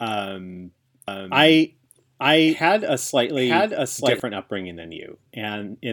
Um, I had a slightly different upbringing than you, and in